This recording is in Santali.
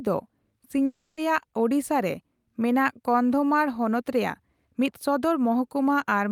ᱫᱚ ᱥᱤᱧᱚᱛ ᱨᱮᱭᱟᱜ ᱳᱰᱤᱥᱟ ᱨᱮ ᱢᱮᱱᱟᱜ ᱠᱚᱱᱫᱷᱚᱢᱟᱲ ᱦᱚᱱᱚᱛ ᱨᱮᱭᱟᱜ ᱢᱤᱫ ᱥᱚᱫᱚᱨ ᱢᱚᱦᱠᱩᱢᱟ ᱟᱨ